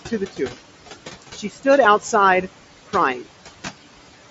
to the tomb. She stood outside crying.